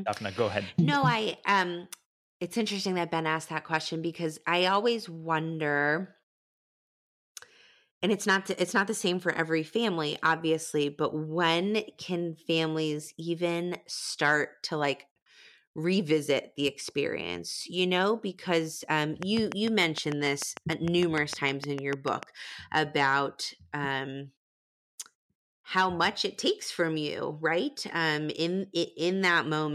mm-hmm. go ahead. No, I um it's interesting that Ben asked that question because I always wonder and it's not it's not the same for every family obviously, but when can families even start to like revisit the experience you know because um, you you mentioned this uh, numerous times in your book about um, how much it takes from you right um in in that